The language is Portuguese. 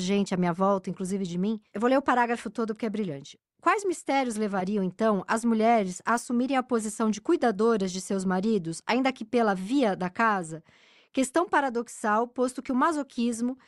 gente à minha volta, inclusive de mim. Eu vou ler o parágrafo todo porque é brilhante. Quais mistérios levariam, então, as mulheres a assumirem a posição de cuidadoras de seus maridos, ainda que pela via da casa? Questão paradoxal, posto que o masoquismo